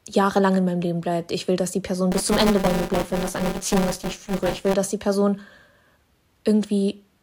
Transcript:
jahrelang in meinem Leben bleibt. Ich will, dass die Person bis zum Ende bei mir bleibt, wenn das eine Beziehung ist, die ich führe. Ich will, dass die Person irgendwie